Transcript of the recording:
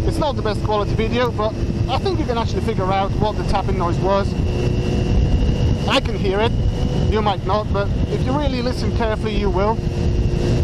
It's not the best quality video, but I think you can actually figure out what the tapping noise was. I can hear it, you might not, but if you really listen carefully, you will.